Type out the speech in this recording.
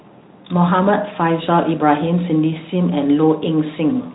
Muhammad Faishal Ibrahim Cindy SIM and Low Ing Sing